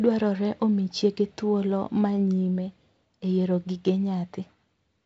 dwarore omii chiege thuolo ma nyime e yiero gige nyathi.